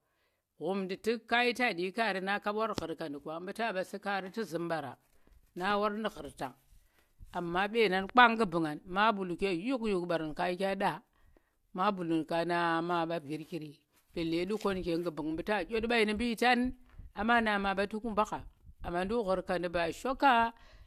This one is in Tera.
zhumdi tu̱k ka yi tadi kari na kap war xhur kanɗi kwang, mɓu ta ɓa su̱ kaari ntu̱ zu̱u̱ ɓara na war mu̱ xhurtang. amma mɓenankwang nggu̱bu̱ngang mabulu ke tyukyuk ɓaran kayi kya nɓa mabulu nu̱ ka nama ɓa vu̱rkiei mbele nɗudu. nuge nggu̱bu̱ng mbu̱ ta nyoɗ mɓai nu̱ mbu̱ yitan ama na ma ba tu̱ kumɓa gha. amma nduk nggurkandu̱ ba shoka